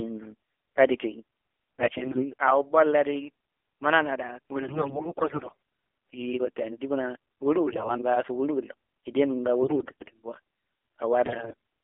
adi geyi. Lakin, awo bolla di mananga daa mananimiwa ngufu kosu do, yeyi wote andi kuna woli wollo awa ngaaso woli wollo idenga woli wollo awa daa